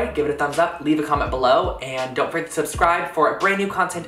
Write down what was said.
give it a thumbs up, leave a comment below, and don't forget to subscribe for brand new content